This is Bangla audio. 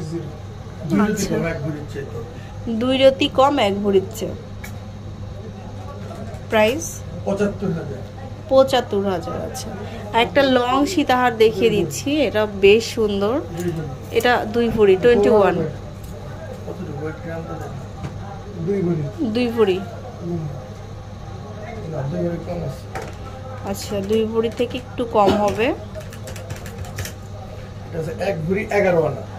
দুই রতি আচ্ছা। কম এক ভরির চেয়ে প্রাইস পঁচাত্তর হাজার পঁচাত্তর হাজার আছে আর একটা লং সীতাহার দেখিয়ে দিচ্ছি এটা বেশ সুন্দর এটা দুই ভরি টোয়েন্টি ওয়ান দুই ভরি আচ্ছা দুই ভরি থেকে একটু কম হবে এক ভরি এগারো আনা